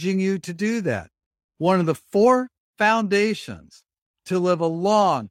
you to do that. One of the four foundations to live a long,